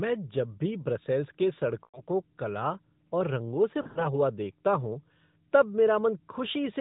मैं जब भी ब्रसेल्स के सड़कों को कला और रंगों से भरा हुआ देखता हूँ तब मेरा मन ख़ुशी से